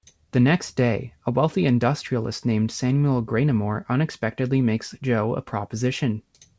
The next day, a wealthy industrialist named Samuel Graynamore unexpectedly makes Joe a proposition.